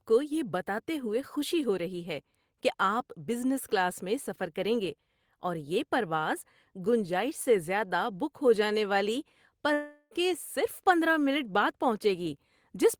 کو یہ بتاتے ہوئے خوشی ہو رہی ہے کہ آپ بزنس کلاس میں سفر کریں گے اور یہ پرواز گنجائش سے زیادہ بک ہو جانے والی کے صرف پندرہ منٹ بعد پہنچے گی جس